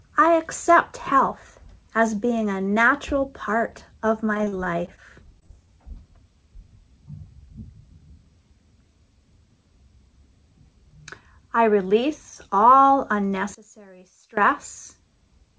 I accept health as being a natural part of my life. I release all unnecessary stress